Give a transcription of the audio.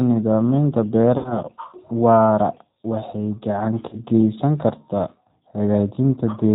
nidaamyada beeraha waara waxay gacan ka geysan kartaa hagaajinta